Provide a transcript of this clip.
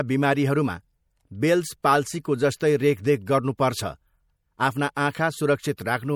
बिमारीहरूमा Bell's पाल्सीको जस्तै रेखदेख गर्नुपर्छ। आफ्ना आँखा सुरक्षित राख्नुहोस्